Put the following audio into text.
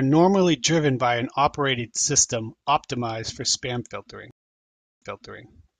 normally driven by an operating system optimized for spam filtering.